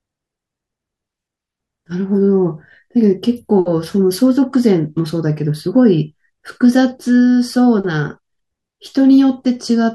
なるほど。だけど結構、その相続税もそうだけど、すごい複雑そうな、人によって違っ